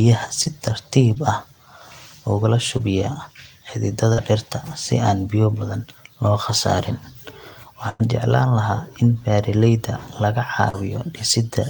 biyaha si tartiib ah ugula shubaya xididada dhirta si aan biyo badan loo khasaarin. Waxaan jeclaan lahaa in beeraleyda laga caawiyo dhisidda